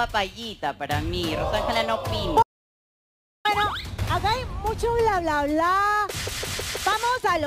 papayita para mí. Rosángela no pinta. Bueno, bueno. Acá hay mucho bla, bla, bla. Vamos a